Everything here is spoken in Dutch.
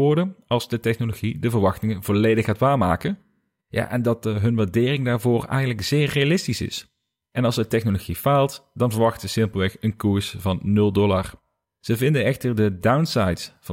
worden als de technologie de verwachtingen volledig gaat waarmaken. Ja, en dat eh, hun waardering daarvoor eigenlijk zeer realistisch is. En als de technologie faalt, dan verwachten ze simpelweg een koers van 0 dollar. Ze vinden echter de downside van